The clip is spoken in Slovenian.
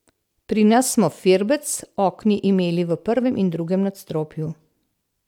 Pri nas smo firbec okni imeli v prvem in drugem nadstropju.